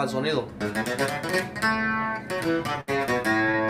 al sonido.